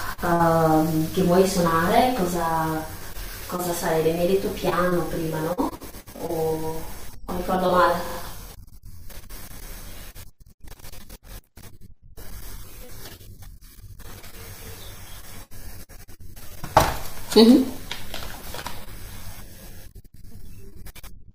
ehm, che vuoi suonare, cosa, cosa sarebbe? Mi hai detto piano prima, no? O, o ricordo male?